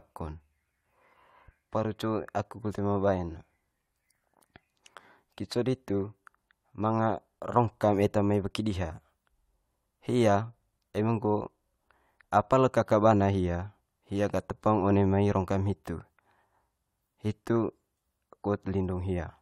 lako'n, pengaru co aku kole toe ma bae'n ne, kicot hitu manga rongkam eta mai weki diha. Hia eme nggo apa le kaka bana hia, hia gah tepeng one mai rongkam hitu, hitu kut lindung hia.